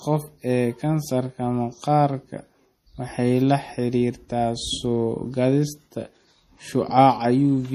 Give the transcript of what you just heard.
qofka ee kansarka maqaarka waxay la xiriirtaa soo-gaadhista shucaaca UV